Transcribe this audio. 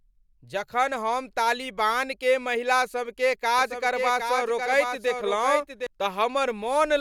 जखन हम तालिबानकेँ महिलासभकेँ काज करबासँ रोकैत देखलहुँ तऽ हमर मन